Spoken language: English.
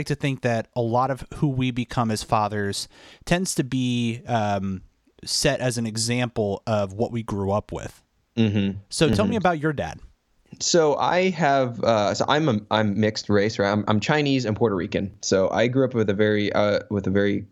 to think that a lot of who we become as fathers tends to be um, set as an example of what we grew up with. Mm-hmm. So, tell mm-hmm. me about your dad so I have uh, so I'm a, I'm mixed race, right? I'm, I'm Chinese and Puerto Rican. So I grew up with a very uh, with a very